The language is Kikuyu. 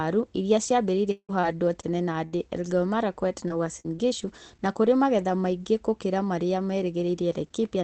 waru iria ciambĩrĩirie kũhandwo tene Nandi, Elgeyo Marakwet na Uasin Gishu na kũrĩ na magetha maingĩ gũkĩra marĩa merĩgĩrĩire Laikipia